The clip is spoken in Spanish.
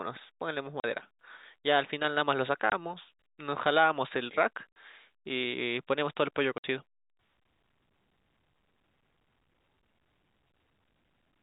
vámonos. Pónganle más madera. Ya al final nada más lo sacamos. Nos jalamos el rack y ponemos todo el pollo cocido.